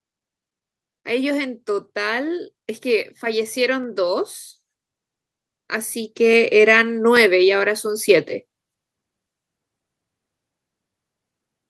A ellos en total, es que fallecieron dos, así que eran nueve y ahora son siete.